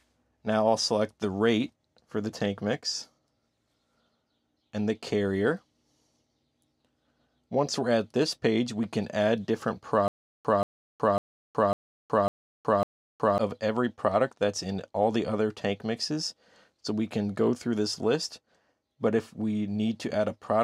Now I'll select the rate for the tank mix and the carrier. Once we're at this page, we can add different products of every product that's in all the other tank mixes. So we can go through this list, but if we need to add a product